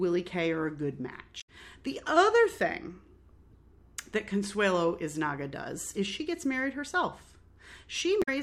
Willie K are a good match. The other thing that Consuelo Yznaga does is she gets married herself. She marries